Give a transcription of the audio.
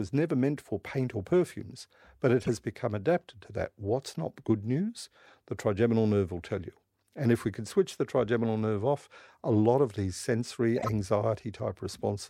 was never meant for paint or perfumes, but it has become adapted to that. What's not good news? The trigeminal nerve will tell you. And if we could switch the trigeminal nerve off, a lot of these sensory anxiety type responses